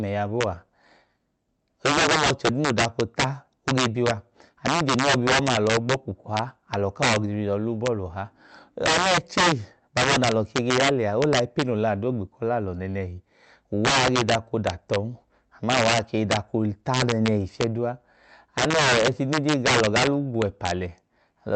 mẹ ya bọọ a. Ohigbu ẹgọma, ọchẹ duu noo daka oota, o ge bi wa. A ma ije ne yọi bi wa ọma, alọ yọi gba ọọ kwu ọha, alọ yọi la ubọọlu ọha. Anu ẹchi ee, ukwabọ nẹ alọ ge ya liya a, o lẹ ayipẹ ee noo la adogbe ku alọ nẹẹnẹhi, uwa i dọka ooda tọn, uwa a ke i dọka oota nẹẹnẹhi fiyẹ duu a. anọọ, ẹchi nẹ e jen g alọ gaa lẹ igwu ẹpa lẹ, alọ